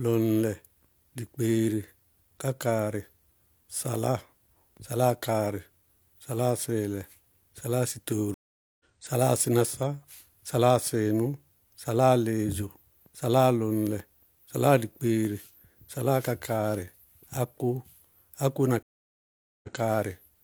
lʋŋlɛ, dikpeere, kákaarɩ, saláa, saláa kaarɩ, saláa sɩɩlɛ, saláa sɩtooro, saláa sɩnásá, saláa sɩɩnʋ, saláa lɩɩdzʋ, saláa lʋŋlɛ, saláa dikpeere, saláa kákaarɩ, áko, áko na kákaarɩ,